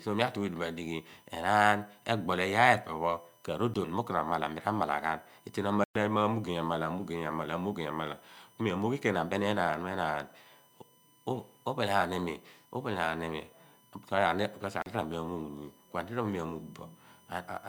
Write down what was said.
pho miadighi miatuugh bo iduon pho miadighi bo ennan egbole iyaar pho epie pho ka rodon mukaraph amala miramalaghan mun. Eteen omala mugey amala mugey amla kumi amoghi keeny abeni enaan mu phel ani mi uphel animi because aniir ami amuugh ni kua niir pho ami amugh bo